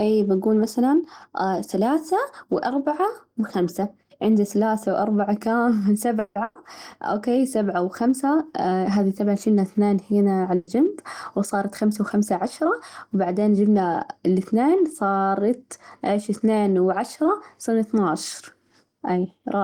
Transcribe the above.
إيه بجول مثلاً ثلاثة وأربعة وخمسة، عندي ثلاثة وأربعة كام سبعة، أوكي سبعة وخمسة هذي طبعًا شلنا اثنين هنا على جنب وصارت خمسة وخمسة عشرة، وبعدين جبنا الاثنين، صارت إيش؟ اثنين وعشرة صار اثنة عشر إيه، أي